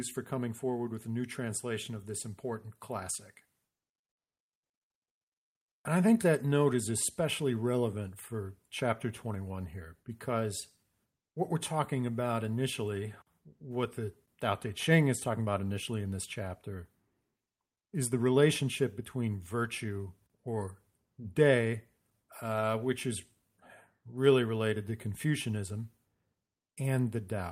for coming forward with a new translation of this important classic. And I think that note is especially relevant for chapter 21 here because what we're talking about initially, what the Tao Te Ching is talking about initially in this chapter, is the relationship between virtue or De, uh, which is really related to Confucianism, and the Tao.